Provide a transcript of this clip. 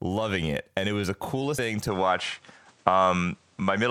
loving it, and it was the coolest thing to watch. Um, my middle